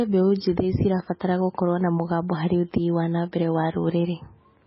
mbeũ njĩthĩ cirabatara gũkorwo na mũgambo harĩ ũthii wa na mbere wa rũrĩrĩ.